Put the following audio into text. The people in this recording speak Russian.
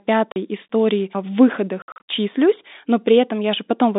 пятой истории а, в выходах числюсь, но при этом я же потом